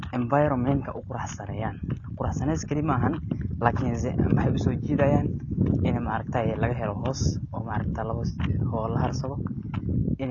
environment uqurxiyaan, qurux bes maahan lakin waxeey usoo jidaayan in laga helo hoos, oo laharsado, in